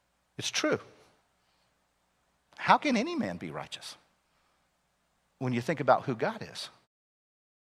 It's true. How can any man be righteous when you think about who God is? Job